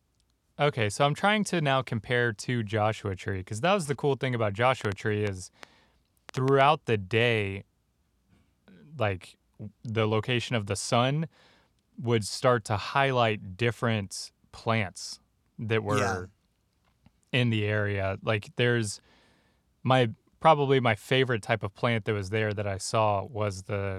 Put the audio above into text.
okay, so I'm trying to now compare to Joshua Tree because that was the cool thing about Joshua Tree is throughout the day, like the location of the sun would start to highlight different plants that were yeah. in the area. Like there's my probably my favorite type of plant that was there that I saw was the